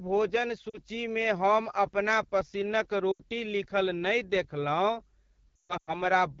भोजन सूचीमे हम अपना पसिन्नक रोटी लिखल नहि देखलहुँ तऽ हमरा